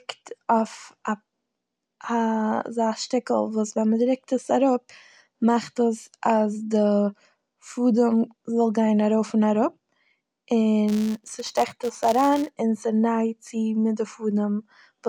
אויף א- א אזא שטיקל וואס ווען מ'דרוקט עס אראפ מאכט עס אז די פאדעם זאל גיין ארויף און אראפ און ס'שטעכט עס אריין און ס'נייעט צו מיט די פאדעם